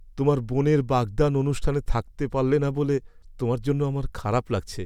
তোমার বোনের বাগদান অনুষ্ঠানে থাকতে পারলে না বলে তোমার জন্য আমার খারাপ লাগছে।